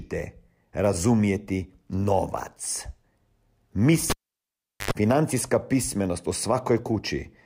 učite razumijeti novac. Misija financijska pismenost u svakoj kući